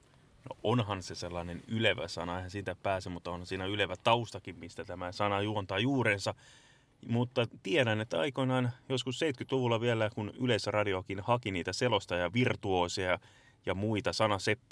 No onhan se sellainen ylevä sana, eihän siitä pääse, mutta on siinä ylevä taustakin, mistä tämä sana juontaa juurensa. Mutta tiedän, että aikoinaan joskus 70-luvulla vielä, kun Yleisradiokin haki niitä selostajia, virtuooseja ja muita sanaseppoja